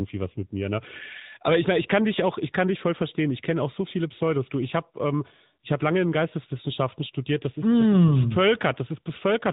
irgendwie was mit mir. Ne? Aber ich meine, ich kann dich auch, ich kann dich voll verstehen. Ich kenne auch so viele Pseudos. Du, ich habe, ähm, ich habe lange in Geisteswissenschaften studiert. Das ist, mm. das ist mm. bevölkert, das ist bevölkert